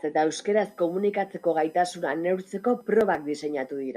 eta euskaraz komunikatzeko gaitasuna neurtzeko probak diseinatu dira.